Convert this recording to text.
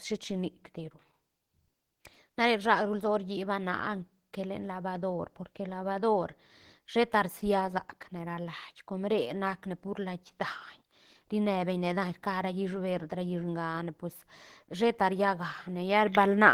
shet shi nic diru na re sag ru lsoa rlliba na a que len labador porque labador sheta rsia sac ne ra lait com re nac ne por lait daiñ ri ne beñne daiñ rca ra llis verd llis ngna ne pues sheta rlla ga ne llal bal na